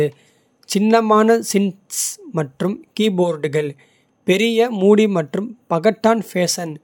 சின்னமான சின்த்ஸ் மற்றும் கீபோர்டுகள். பெரிய முடி மற்றும் பகட்டான ஃபேஷன்